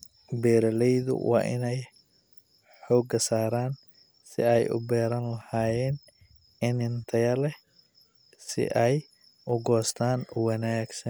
Beeralayda waa in ay xooga saaraan sidii ay u beeri lahaayeen iniin tayo leh si ay u goostaan ​​ugu wanaagsan.